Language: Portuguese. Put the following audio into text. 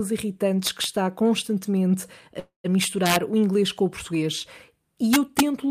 irritantes que está constantemente a misturar o inglês com o português. E eu tento